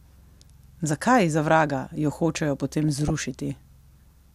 Zakaj, za vraga, jo hočejo potem zrušiti?